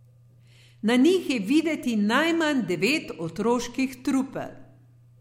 Na njih je videti najmanj devet otroških trupel.